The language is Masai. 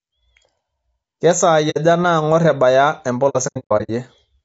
kesaai aja naang'or ebaya empolos enkewarie